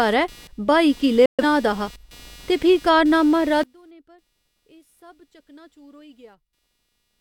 बारै ब्हाई किले बनाऽ दा हा ते फ्ही करारनामा रद्द होने पर एह् सब चकनाचूर होई गेआ।